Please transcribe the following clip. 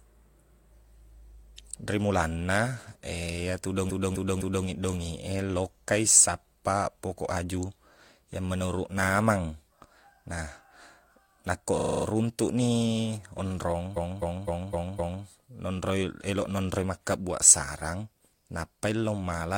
Rimulanna iyatu dongiq-dongiq e lokkai sappa pokok aju yang menurutna ameng nah nakoruntuqni onrong nonroi- eloq nonroi makkeqbuaq sarang nappai lo mala